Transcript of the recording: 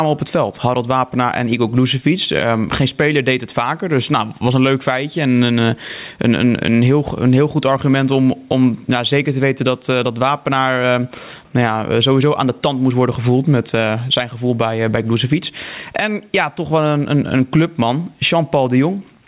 op het veld. Harald Wapenaar en Igor Lucevic. Ehm, geen speler deed het vaker. Dus nou, was een leuk feitje. En een, eh, een, een, een, heel, een heel goed argument om, om nou, zeker te weten dat, eh, dat Wapenaar nou ja, sowieso aan de tand moest worden gevoeld met zijn gevoel bij, uh, bij Glusevic. En ja, toch wel een, een, een clubman, Jean-Paul de Jong.